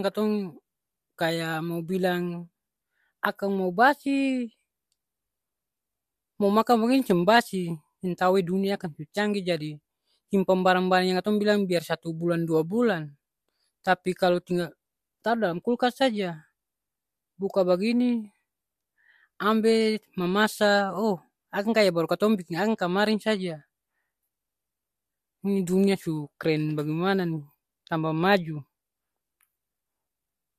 katong kaya mo bilang akang mo basi, mo makang bagini seng basi. Seng tau e dunia akang su canggih jadi simpang barang-barang yang katong bilang biar satu bulan dua bulan tapi kalo tinggal taru dalam kulkas saja, buka bagini ambe mamasa, oh akang kaya baru katong biking akang kamareng saja. Ini dunia su kren bagemana ni. Tambah maju.